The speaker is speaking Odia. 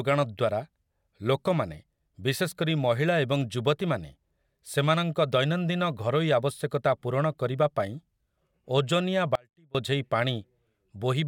ଯୋଗାଣ ଦ୍ୱାରା ଲୋକମାନେ, ବିଶେଷ କରି ମହିଳା ଏବଂ ଯୁବତୀମାନେ ସେମାନଙ୍କ ଦୈନନ୍ଦିନ ଘରୋଇ ଆବଶ୍ୟକତା ପୂରଣ କରିବା ପାଇଁ ଓଜନିଆ ବୋଝେଇ ପାଣି ବୋହିବା